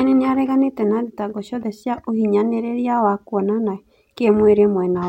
niareganite na thitango ciothe cia uhinyaniriria wa kuonana ki mwiri mwena